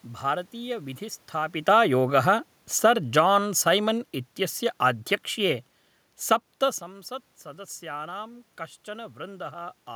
भारतीयविधिस्थापितायोगः sir John Simon इत्यस्य आध्यक्ष्ये सप्तसंसत्सदस्यानां कश्चन वृन्दः